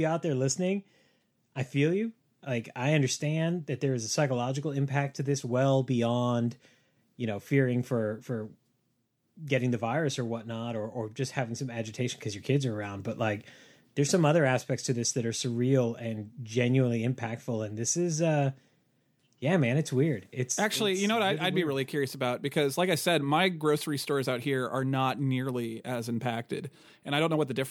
you out there listening, I feel you. Like, I understand that there is a psychological impact to this well beyond, you know, fearing for, for getting the virus or whatnot, or, or just having some agitation because your kids are around. But like, there's some other aspects to this that are surreal and genuinely impactful. And this is, uh, yeah, man, it's weird. It's actually, it's you know what, really I'd, be really curious about because, like I said, my grocery stores out here are not nearly as impacted, and I don't know what the difference